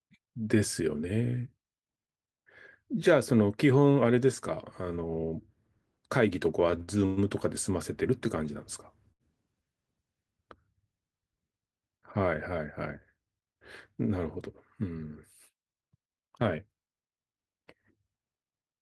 ですよね。じゃあ、その、基本、あれですかあの、会議とかは、ズームとかで済ませてるって感じなんですかはいはいはい。なるほど。うん。はい。